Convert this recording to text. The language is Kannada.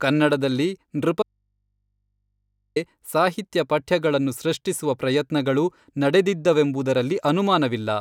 ಕನ್ನಡದಲ್ಲಿ ನೃಪತುಂಗನ ಸಾಹಿತ್ಯ ಪಠ್ಯಗಳನ್ನು ಸೃಷ್ಟಿಸುವ ಪ್ರಯತ್ನಗಳು ನಡೆದಿದ್ದವೆಂಬುದರಲ್ಲಿ ಅನುಮಾನವಿಲ್ಲ.